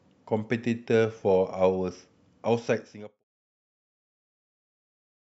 competitor for ours outside Singapore to win the grand prize